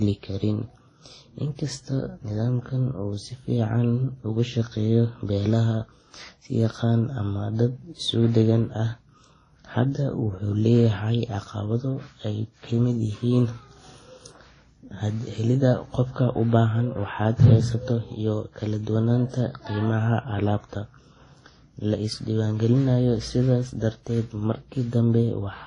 heli karin. Inkasta oo nidaamkan uu si fiican uga shaqeeyo beelaha is yaqaan ama dad isku deegaan ah, haddana wuxuu leeyahay caqabado ay ka mid yihiin helidda qof u baahan waxa aad haysato, iyo kala duwanaanta qiimaha alaabta la isweydaarsanayo. Sidaas darteed, markii dambe